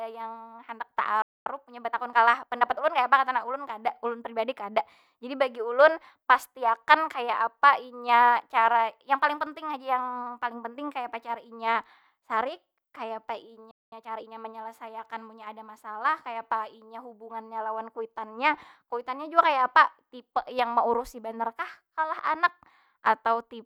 yang handak taaruf, nya batakun kalah pandapat ulun kayapa kaytu nah. Ulun kada. Ulun pribadi kada. Jadi bagi ulun pasti akan kaya apa inya, cara, yang paling penting haja yang paling penting. Kayapa cara inya sarik? Kayapa inya cara inya manyalasai akan munnya ada masalah? Kayapa inya hubungannya lawan kuitannya? Kuitannya jua kayapa? Tipe yang maurusi banar kah kalah anak? Atau tipe